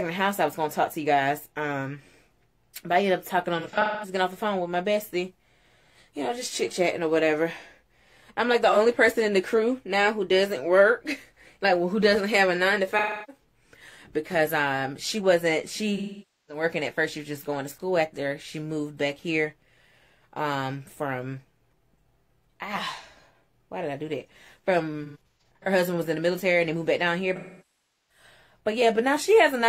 in the house, I was going to talk to you guys. Um, but I ended up talking on the phone. I just got off the phone with my bestie. You know, just chit-chatting or whatever. I'm like the only person in the crew now who doesn't work. like, well, who doesn't have a 9 to because um she wasn't she working at first. She was just going to school after she moved back here um from ah why did I do that? From her husband was in the military and they moved back down here, But yeah, but now she has a